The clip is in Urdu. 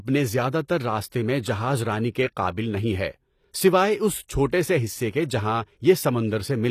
اپنے زیادہ تر راستے میں جہاز رانی کے قابل نہیں ہے سوائے اس چھوٹے سے حصے کے جہاں یہ سمندر سے مل